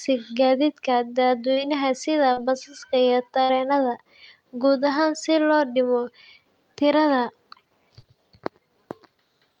gaadiidka dadweynaha sida basaska iyo tareenada gudaha si loo dhimo tirada